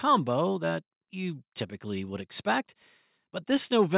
combo that you typically would expect, but this November